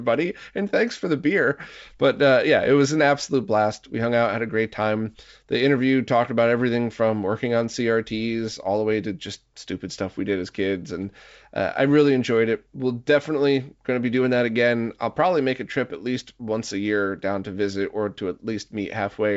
everybody, and thanks for the beer. But uh, yeah, it was an absolute blast. We hung out, had a great time. The interview talked about everything from working on CRTs all the way to just stupid stuff we did as kids, and uh, I really enjoyed it. We'll definitely going to be doing that again. I'll probably make a trip at least once a year down to visit or to at least meet halfway